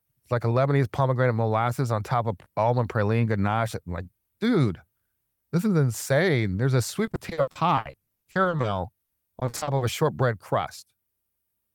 It's like a Lebanese pomegranate molasses on top of almond praline ganache. I'm like, dude, this is insane. There's a sweet potato pie caramel on top of a shortbread crust.